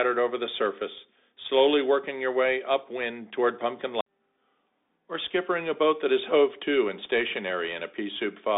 over the surface, slowly working your way upwind toward Pumpkin Lake, or skippering a boat that is hove to and stationary in a pea soup